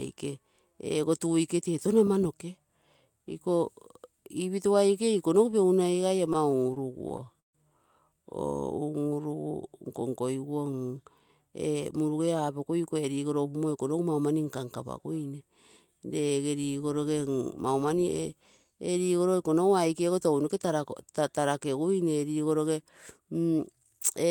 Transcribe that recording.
Ego tuu ikoge tee tono ama noke, iko iputugai iko nogu peunaigai ama un, uruguo, oo un, urugu nkonkogiguo ee muruge apokui iko ee rigoro upumo ikonogu maumani nkankapamoi. Ree ege rigoroge maumani, ee rigogoge ikonogu aike go tounoke tarakeguine ee rigoroge mm